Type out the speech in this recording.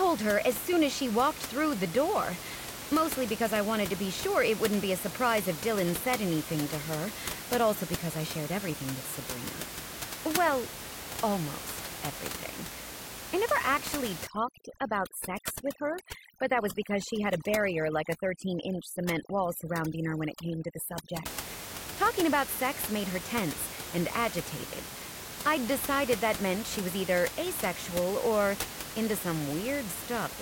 told her as soon as she walked through the door, mostly because I wanted to be sure it wouldn't be a surprise if Dylan said anything to her, but also because I shared everything with Sabrina. Well, almost everything. I never actually talked about sex with her, but that was because she had a barrier like a 13 inch cement wall surrounding her when it came to the subject. Talking about sex made her tense and agitated. I'd decided that meant she was either asexual or into some weird stuff